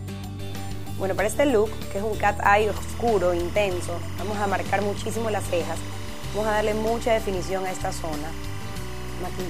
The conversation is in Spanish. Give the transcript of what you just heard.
Bueno, para este look, que es un cat eye oscuro, intenso, vamos a marcar muchísimo las cejas. Vamos a darle mucha definición a esta zona,